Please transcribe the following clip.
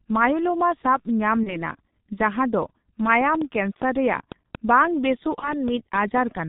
myeloma ᱥᱟᱵᱧᱟᱢ ᱞᱮᱱᱟ, ᱡᱟᱦᱟᱸ ᱫᱚ ᱢᱟᱭᱟᱢ ᱠᱮᱱᱥᱟᱨ ᱨᱮᱭᱟᱜ ᱵᱟᱝ ᱵᱮᱥᱚᱜᱟᱱ ᱢᱤᱫ ᱟᱡᱟᱨ ᱠᱟᱱᱟ